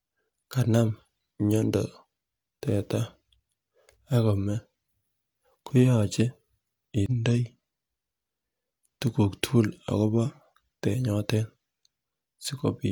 kanm miondo teta ak komee koyoche itindoi tukuk tukul akobo tenyotet sikopit